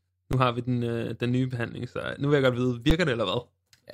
Nu har vi den, øh, den nye behandling, så nu vil jeg godt vide, virker det eller hvad?